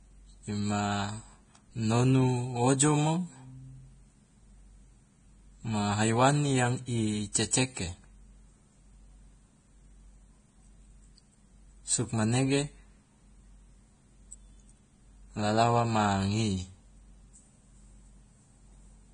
i ma nonu ojomo, ma haiwan yang i ceceke, sugmanege lalawa ma ngi.